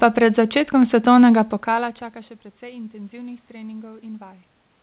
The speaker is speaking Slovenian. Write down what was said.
pa pred začetkom svetovnega pokala čaka še precej intenzivnih treningov in vaj.